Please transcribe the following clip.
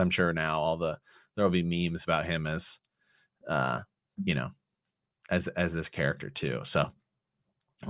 I'm sure now all the there will be memes about him as, uh, you know, as as this character too. So let